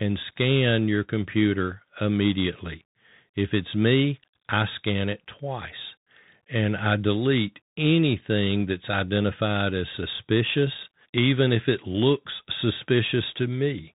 and scan your computer immediately. If it's me, I scan it twice and I delete anything that's identified as suspicious, even if it looks suspicious to me.